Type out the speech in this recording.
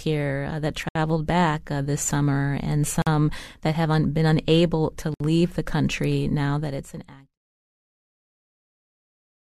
here uh, that traveled back uh, this summer, and some that have un- been unable to leave the country now that it's an active conflict zone and mothers